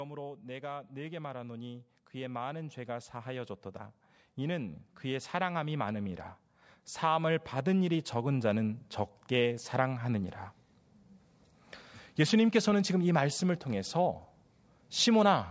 이러므로 내가 내게 말하노니 그의 많은 죄가 사하여졌도다 이는 그의 사랑함이 많음이라 사함을 받은 일이 적은 자는 적게 사랑하느니라 예수님께서는 지금 이 말씀을 통해서 시모나